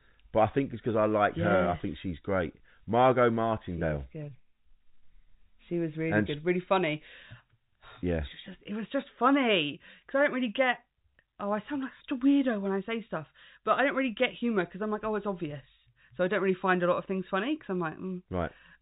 but I think it's because I like yes. her. I think she's great. Margot Martindale. She was good. She was really and good, really funny. Yeah. She was just, it was just funny because I don't really get. Oh, I sound like such a weirdo when I say stuff, but I don't really get humor because I'm like, oh, it's obvious. So I don't really find a lot of things funny because I'm like, mm. right.